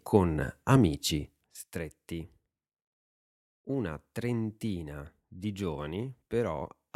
con amici stretti. Una trentina di giovani però